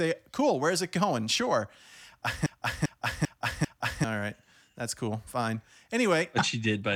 say, cool, where's it going? Sure. All right. That's cool. Fine. Anyway, but she did by